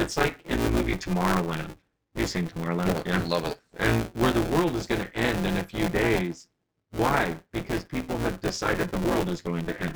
it's like in the movie Tomorrowland. You've seen Tomorrowland, yeah, yeah? love it. And where the world is going to end in a few days. Why? Because people have decided the world is going to end.